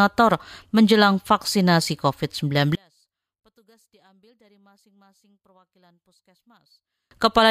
menjelang vaksinasi COVID-19. Petugas diambil dari masing-masing perwakilan puskesmas. Kepala